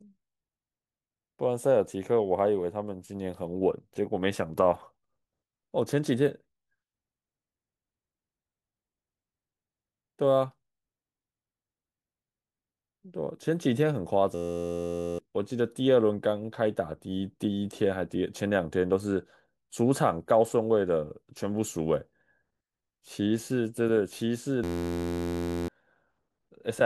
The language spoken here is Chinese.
不然塞尔提克我还以为他们今年很稳，结果没想到。哦，前几天，对啊，对啊前几天很夸张我记得第二轮刚开打第一第一天还第前两天都是主场高顺位的全部输诶，骑士真的骑士、呃塞